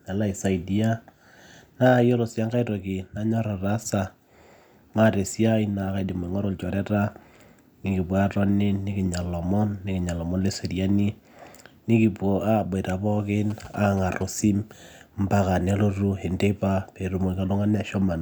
nalo aisaidia naa yiolo sii enkae toki nanyorr ataasa maata esiai naa kaidim aing'oru ilchoreta nikipuo aatoni nikinyia ilomon, nikinya ilomon leseriani nikipuo aboita pookin ang'arr osim mpaka nebau enteipa peetumoki oltung'ani ashomo